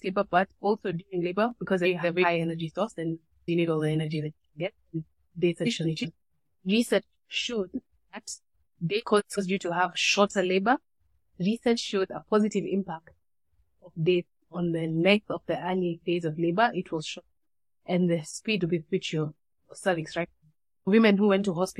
labor, but also during labor because they're a very high energy source and you need all the energy that you get. Data nutrition. Research showed that dates caused you to have shorter labor, research showed a positive impact of dates on the length of the early phase of labor. It was short and the speed with which your cervix, right? Women who went to